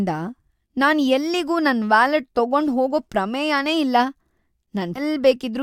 ನಾನ್ ಎಲ್ಲಿಗೂ ನನ್ ವ್ಯಾಲೆಟ್ ತಗೊಂಡ್‌ ಹೋಗೋ ಪ್ರಮೇಯನೇ ಇಲ್ಲ. ನನ್ ಎಲ್ಲ್ ಬೇಕಿದ್ರೂ